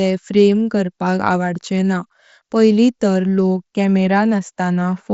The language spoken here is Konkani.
ते फ्रेम करपाक आवडचे न्हा। पहिली तार लोक कैमेरा नस्तना